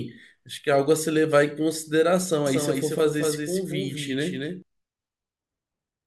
acho que é algo a se levar em consideração aí se eu for fazer esse convite, né?